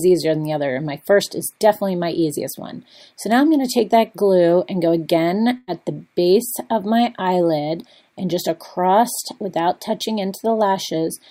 easier than the other, and my first is definitely my easiest one. So now I'm going to take that glue and go again at the base of my eyelid and just across without touching into the lashes